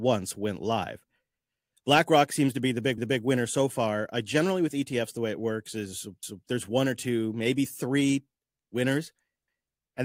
once went live. BlackRock seems to be the big winner so far. I generally, with ETFs, the way it works is there's one or two, maybe three winners, and